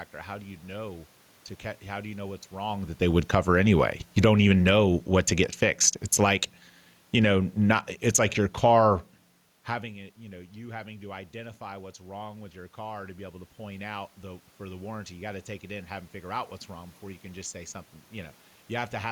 how do you know? To ca- how do you know what's wrong that they would cover anyway? You don't even know what to get fixed. It's like, you know, not. It's like your car having it, you know, you having to identify what's wrong with your car to be able to point out the for the warranty. You got to take it in, have them figure out what's wrong before you can just say something. You know, you have to have